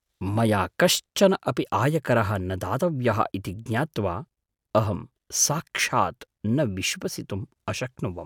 मया कश्चन अपि आयकरः न दातव्यः इति ज्ञात्वा अहं साक्षात् न विश्वसितुम् अशक्नुवम्!